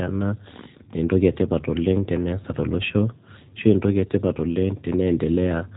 ena naa entoki etipat oleng teneesa tolosho ashu entoki etipat oleng teneendelea